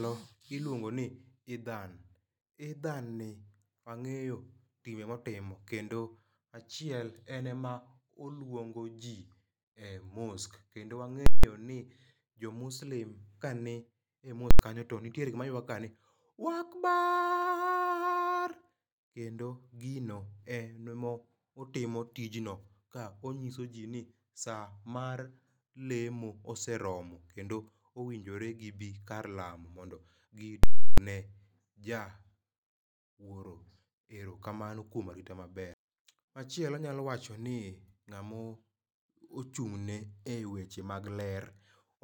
iluongo ni idhan, idhan ni wang'eyo timbe motimo achiel en emoluongo jii e mosque kendo angeyo ni jo muslim ka nie mosque kanyo to nitie wer ma giwero ga ni wakbarrrrrrrr kendo, gino en motimo tijno ka onyiuso jii ni saa mar lemo oseromo kendo owinjore gi bii kar lamo mondo gidwok ne ja wuoro erokamano kuom arita maber. Machielo anyalo wacho ni ng'amo chung ne weche mag ler